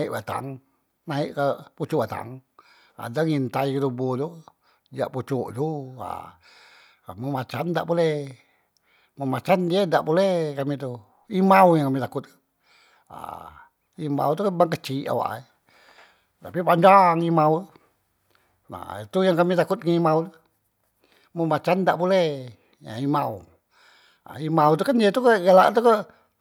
batang naek ke pocok batang, kadang ngintai tobo tu yak pocok tu, ha amen macan dak pule men macan ye dak pule kami tu himau yang kami takut tu ha himau tu bang kecik awak e, tapi panjang himau tu nah itu yang kami takut ngan himau tu mun macan dak pule nah himau nah himau tu kan ye tu kan galak tu ke e